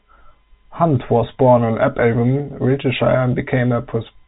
Hunt was born in Upavon, Wiltshire and became a prosperous